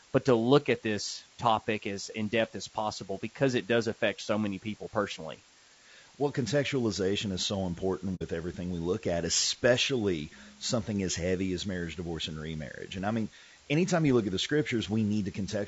but to look at this topic as in depth as possible because it does affect so many people personally. Well, contextualization is so important with everything we look at, especially something as heavy as marriage, divorce, and remarriage. And I mean, anytime you look at the scriptures, we need to